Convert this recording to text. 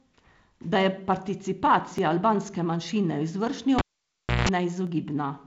da je participacija albanske manjšine v izvršni neizogibna.